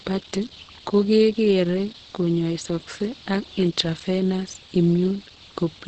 neuropathy ko kekeree konyaisoksee ak intravenous immune goblin